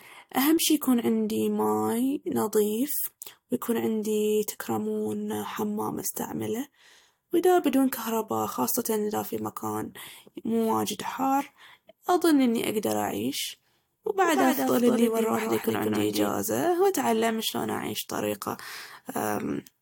أهم شي يكون عندي ماي نظيف ويكون عندي تكرمون حمام أستعمله. وإذا بدون كهرباء خاصةً إذا في مكان مو واجد حار أظن إني أقدر أعيش. وبعد أفضل إني مرة وحدة يكون عندي إجازة وأتعلم شلون اعيش بطريقة أمم-